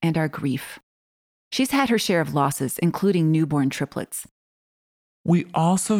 and our grief. She's had her share of losses, including newborn triplets. We also